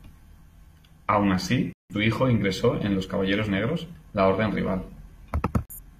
Aun así, su hijo ingresó en los caballeros negros, la orden rival.